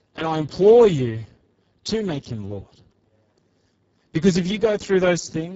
And I implore you to make Him Lord. Because if you go through those things,